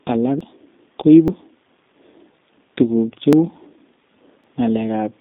alak koibu tukuk cheu ng'alekab